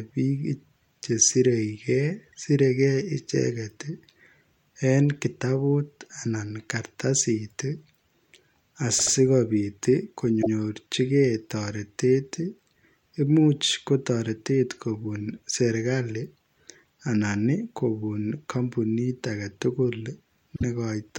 biik chesirei gei siregei ichegeet en kitabuut anan kartasiit ii asikobiit ii koinyorjigei taretet imuuch ko taretet kobuun serikalii anan ii kopuun kampunit age tugul ii negaitoi